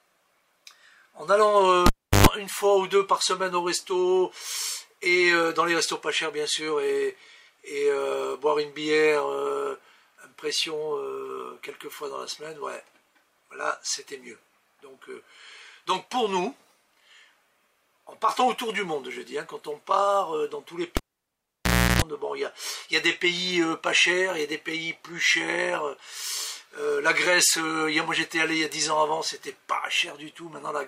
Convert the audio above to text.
en allant euh, en, une fois ou deux par semaine au resto, et euh, dans les restos pas chers, bien sûr, et, et boire une bière, pression quelques fois dans la semaine, ouais, voilà, c'était mieux. Donc, donc pour nous, Partons partant autour du monde, je dis, hein, quand on part euh, dans tous les monde, bon, il y, y a, des pays euh, pas chers, il y a des pays plus chers, euh, la Grèce, moi j'étais allé il y a 10 ans avant, c'était pas cher du tout, maintenant la